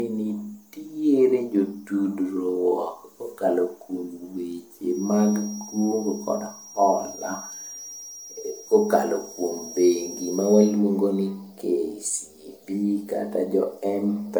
nitiere jotudruok kokalo kuom weche mag kungo kod hola kokalo kuom bendi ma waluongo ni KCB kata jo